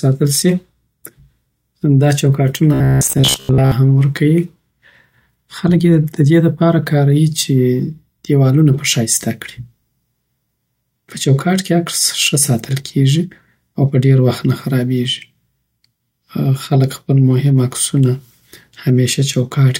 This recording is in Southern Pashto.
وساتل سی دا چوکاټونه عکس ته ښکلا هم ورکوي. خلک یې د دې د پاره کاریی چې دیوالونه په ښايسته کړي. په چوکاټ کی عکس ښه ساتل کیږی او په ډير وخت نه خرابېږي خلګ خپل مهم عکسونه همیشه چوکاټ